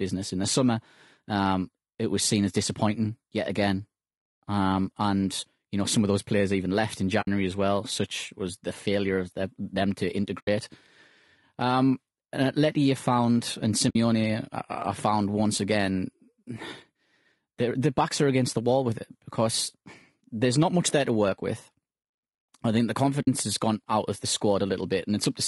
business in the summer. Um, it was seen as disappointing yet again, um, and you know, some of those players even left in January as well. Such was the failure of them to integrate. Um, and Atleti found, and Simeone uh, are found once again, their, backs are against the wall with it because there's not much there to work with. I think the confidence has gone out of the squad a little bit, and it's up to